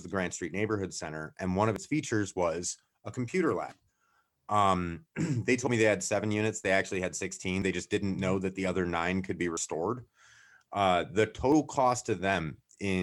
the grant street neighborhood center and one of its features was a computer lab um they told me they had seven units they actually had 16 they just didn't know that the other nine could be restored uh the total cost to them in